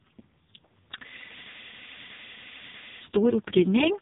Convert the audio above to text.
stor opprydning.